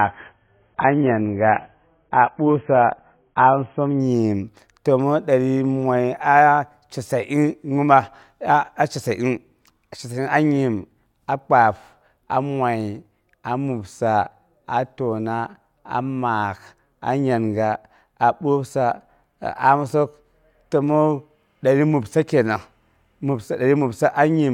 a ngyanga, a woobso amsok, ngimas təma dari moi a chasa'in. a nyim, a kpab, a moi, a mobsa a tauna, a maak a ngyanga, a abwoobsa a amsok təma dari mobsa. kenang, dari mobsa a nyim